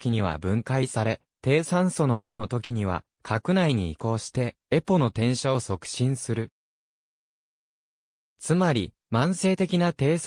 には分解され、低酸素の時には、核内に移行して、エポの転写を促進する。つまり、慢性的な低